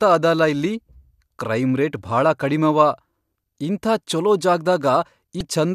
ಅದಲಾ ಇಲ್ಲಿ crime rate ಭಾಳ ಕಡಿಮವ! ಇಂಥ ಛೊಲೋ ಜಾಗ್ದಾಗ ಛಂದ